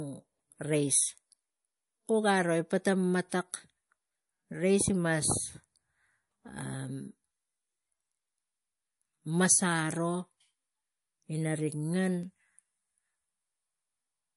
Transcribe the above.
reis. Kuk aroi kula gi matak, reis imas mase aro ina rik ngen.